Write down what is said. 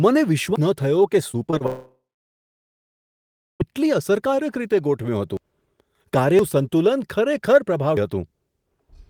મને વિશ્વાસ ન થયો કે સુપરવાઇઝરે કેટલી અસરકારક રીતે ગોઠવ્યું હતું! કાર્યનું સંતુલન ખરેખર પ્રભાવશાળી હતું.